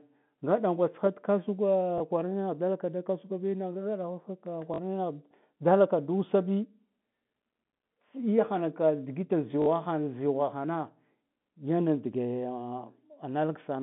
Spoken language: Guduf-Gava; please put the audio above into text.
ngaɗangwatsghad kasuka kwarane adalka da kasubina ngaɗangwatsh ka kwarane dalka da usa bi tsiyakhanaka digit ziwakha ziwakhahana yana digeya a nalak